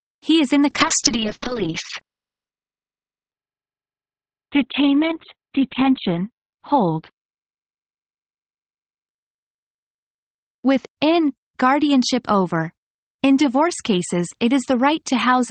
He is in the custody of police. Detainment, detention, hold. With in guardianship over. In divorce cases, it is the right to house